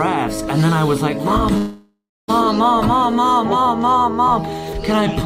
giraffes, and then I was like, Mom, Mom, Mom, Mom, Mom, Mom, Mom, Mom, can I